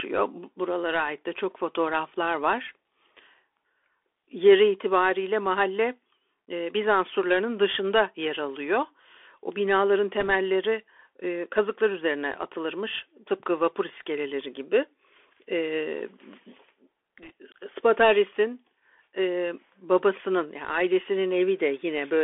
Buralara ait de çok fotoğraflar var. Yeri itibariyle mahalle e, Bizans surlarının dışında yer alıyor. O binaların temelleri e, kazıklar üzerine atılırmış tıpkı vapur iskeleleri gibi. E, Spataris'in e, babasının yani ailesinin evi de yine